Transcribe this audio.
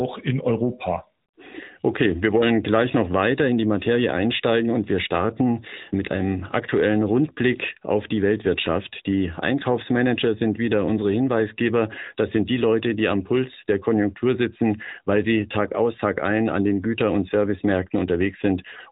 auch in Europa. Okay, wir wollen gleich noch weiter in die Materie einsteigen und wir starten mit einem aktuellen Rundblick auf die Weltwirtschaft. Die Einkaufsmanager sind wieder unsere Hinweisgeber. Das sind die Leute, die am Puls der Konjunktur sitzen, weil sie Tag aus, Tag ein an den Güter- und Servicemärkten unterwegs sind